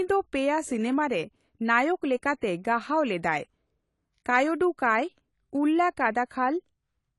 ᱩᱱᱤᱫᱚ ᱯᱮ ᱭᱟ ᱥᱤᱱᱮᱢᱟ ᱨᱮ ᱱᱟᱭᱚᱠ ᱞᱮᱠᱟᱛᱮ ᱜᱟᱦᱟᱣ ᱞᱮᱫᱟᱭ, ᱠᱟᱭᱣᱳᱰᱩ ᱠᱟᱭ, ᱩᱞᱞᱟ ᱠᱟᱫᱟᱛᱷᱟᱞ